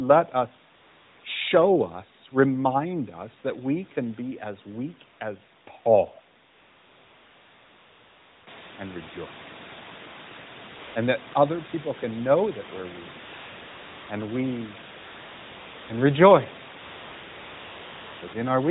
let us show us, remind us that we can be as weak as Paul and rejoice. And that other people can know that we're weak and we can rejoice because in our